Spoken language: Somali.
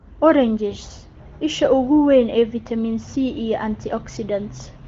Oranges: Isha ugu weyn ee fiitamiin C iyo antioxidants.